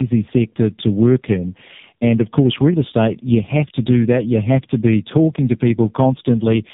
easy sector to work in. And of course, real estate, you have to do that. You have to be talking to people constantly.